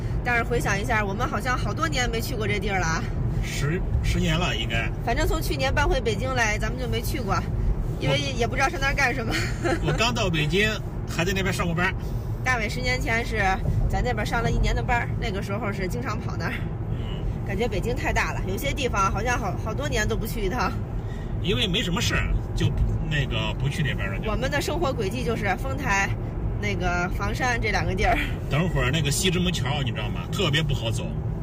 但是回想一下，我们好像好多年没去过这地儿了。十十年了，应该。反正从去年搬回北京来，咱们就没去过，因为也不知道上那儿干什么。我刚到北京，还在那边上过班。大伟十年前是在那边上了一年的班儿，那个时候是经常跑那儿，感觉北京太大了，有些地方好像好好多年都不去一趟。因为没什么事儿，就那个不去那边了。我们的生活轨迹就是丰台、那个房山这两个地儿。等会儿那个西直门桥你知道吗？特别不好走，